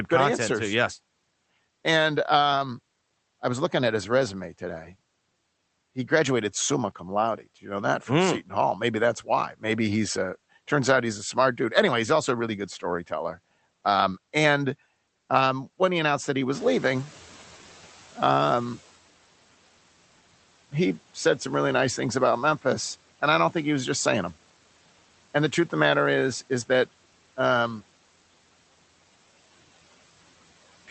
good content answers. Too, yes, and um, I was looking at his resume today. He graduated summa cum laude. Do you know that from mm. Seton Hall? Maybe that's why. Maybe he's a. Turns out he's a smart dude. Anyway, he's also a really good storyteller. Um, and um, when he announced that he was leaving, um, he said some really nice things about Memphis, and I don't think he was just saying them. And the truth of the matter is, is that um,